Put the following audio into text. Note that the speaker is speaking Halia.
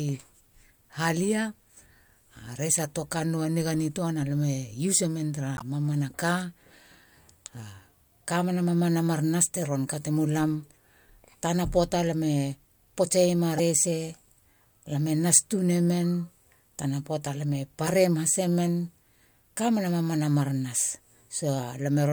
halia. rese tua kannou niganitoa na lam e use semen tara mamanaka. a ka e kamena mamana mar nas teron kate mulam tana poata lame potsima rese. lame nas tunemen. tana poata lame parem hase men, kamena mamana mar nas. so alam